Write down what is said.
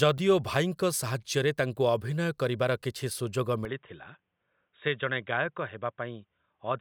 ଯଦିଓ ଭାଇଙ୍କ ସାହାଯ୍ୟରେ ତାଙ୍କୁ ଅଭିନୟ କରିବାର କିଛି ସୁଯୋଗ ମିଳିଥିଲା, ସେ ଜଣେ ଗାୟକ ହେବା ପାଇଁ